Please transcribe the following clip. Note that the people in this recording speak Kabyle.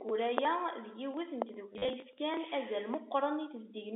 Guraya d yiwet n tdukkla i yefkan azal meqqren i tezdeg n